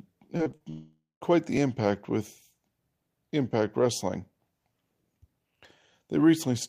have quite the impact with Impact Wrestling. They recently